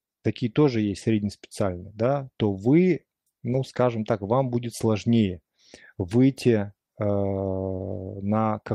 такие тоже есть среднеспециальные, да, то вы, ну, скажем так, вам будет сложнее выйти э, на